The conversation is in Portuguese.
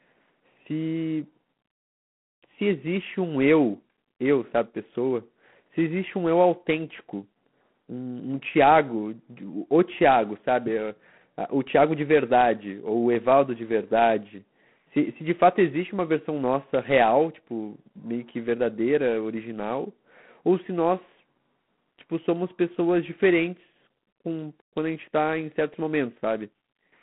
se se existe um eu, eu, sabe, pessoa, se existe um eu autêntico um, um Thiago, o Thiago, sabe? É, a- O Thiago de verdade, ou o Evaldo de verdade. Se, se de fato existe uma versão nossa real, tipo, meio que verdadeira, original, ou se nós, tipo, somos pessoas diferentes com, quando a gente tá em certos momentos, sabe?